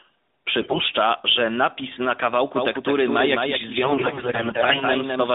"Przypuszcza, że napis na kawałku tektury ma jakiś związek z tem tajnem